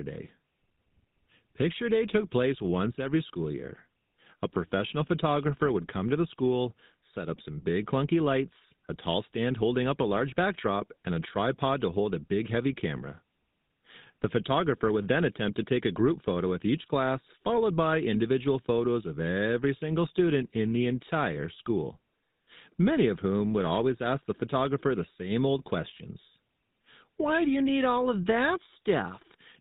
day. Picture day took place once every school year. A professional photographer would come to the school, set up some big clunky lights, a tall stand holding up a large backdrop, and a tripod to hold a big heavy camera. The photographer would then attempt to take a group photo with each class, followed by individual photos of every single student in the entire school many of whom would always ask the photographer the same old questions. Why do you need all of that stuff?